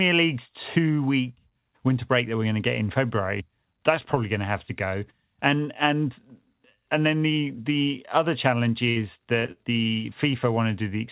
League's two week winter break that we're going to get in February. That's probably going to have to go. And and and then the the other challenge is that the FIFA want to do the